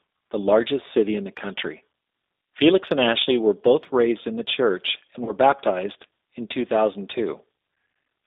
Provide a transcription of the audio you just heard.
the largest city in the country. Felix and Ashley were both raised in the church and baptized in 2002.